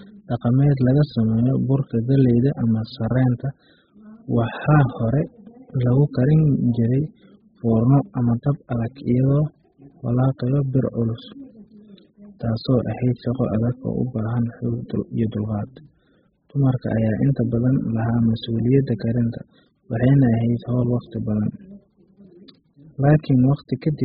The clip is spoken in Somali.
dhaqameed laga sameeyo burka galleyda ama sarreenka, waxaa hore loogu karin jiray foorno ama dab adag iyadoo lagu walaaqayo bir culus, taas oo ahayd shaqo adag oo u baahan xoog iyo dulqaad. Dumarka ayaa inta badan lahaa masuuliyadda karinta, waxayna ahayd hawl waqti badan. Laakiin waqti ka